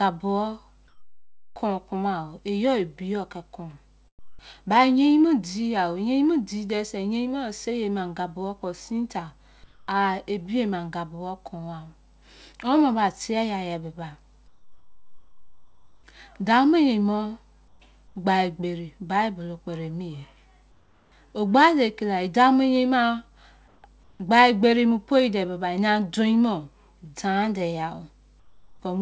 buwor kon koma-gho. eyo bi yo ke kon. Ba yan mo diya o, yein mo dide semo, yán mo sei anga buwor kon sin ta, a ebiye mo anga nuwor ke kon agho. ome ba tie yai ya beba, dau mo yein mo, gba egberi bible kpe ne emiye o! Gba le kira e dau mo yein mo gba egberi poi de beba, ena dein mo tan de-agho ko